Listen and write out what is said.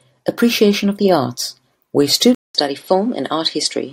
'Appreciation of the Arts', where students study film and art history.